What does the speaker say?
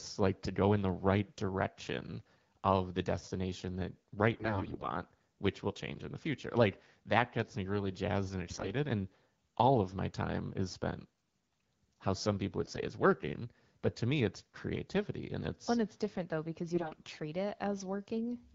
like to go in the right direction of the destination that right now you want, which will change in the future. Like that gets me really jazzed and excited and all of my time is spent how some people would say is working, but to me it's creativity and it's well, and it's different though because you don't treat it as working.